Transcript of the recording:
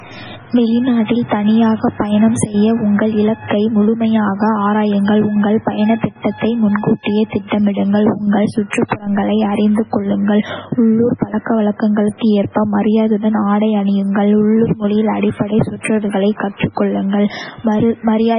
வெளிநாட்டில் தனியாகப் பயணம் செய்ய, உங்கள் இலக்கை முழுமையாக ஆராயுங்கள், உங்கள் பயணத் திட்டத்தை முன்கூட்டியே திட்டமிடுங்கள், உங்கள் சுற்றுப்புறங்களை அறிந்து கொள்ளுங்கள், உள்ளூர் பழக்கவழக்கங்களுக்கு ஏற்ப மரியாதையுடன் ஆடை அணியுங்கள். உள்ளூர் மொழியில் அடிப்படை சொற்றொடர்களைக் கற்றுக் கொள்ளுங்கள்,